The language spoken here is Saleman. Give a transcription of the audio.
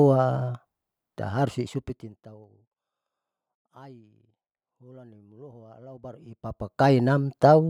koa itaharus supintitau aihulan limulohu alalu baru ipapakainam tau